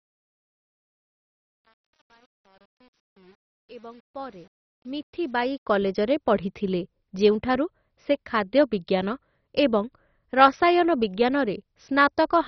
ଯେଉଁଠାରେ ସେ ଜାମନାବାଇ ନରସି ସ୍କୁଲ ଏବଂ ପରେ ମିଥିବାଇ କଲେଜରେ ପଢ଼ିଥିଲେ ଯେଉଁଠାରୁ ସେ ଖାଦ୍ୟ ବିଜ୍ଞାନ ଏବଂ ରସାୟନ ବିଜ୍ଞାନରେ ସ୍ନାତକ